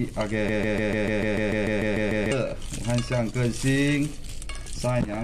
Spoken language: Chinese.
OK，我看像更新，三阳